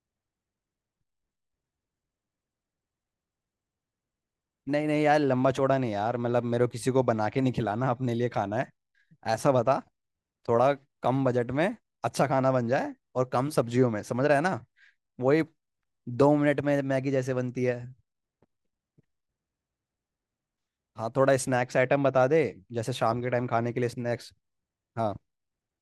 नहीं नहीं यार लंबा चौड़ा नहीं यार मतलब मेरे को किसी को बना के नहीं खिलाना अपने लिए खाना है ऐसा बता थोड़ा कम बजट में अच्छा खाना बन जाए और कम सब्जियों में समझ रहा है ना वही दो मिनट में मैगी जैसे बनती है हाँ थोड़ा स्नैक्स आइटम बता दे जैसे शाम के टाइम खाने के लिए स्नैक्स हाँ